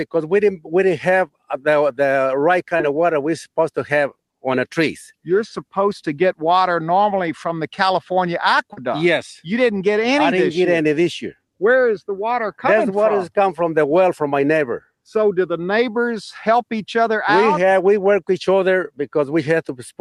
because we didn't we didn't have uh, the the right kind of water we're supposed to have on the trees. You're supposed to get water normally from the California aqueduct. Yes. You didn't get any. I didn't get year. any this year. Where is the water coming That's water from? That's come from the well from my neighbor. So do the neighbors help each other out? We have, we work each other because we have to supposed